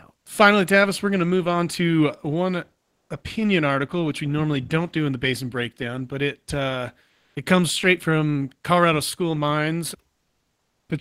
out finally tavis we're going to move on to one opinion article which we normally don't do in the basin breakdown but it uh, it comes straight from colorado school mines